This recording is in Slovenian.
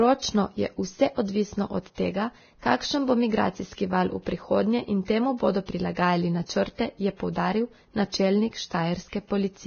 Dolgoročno je vse odvisno od tega, kakšen bo migracijski val v prihodnje in temu bodo prilagajali načrte, je poudaril načelnik štajerske policije.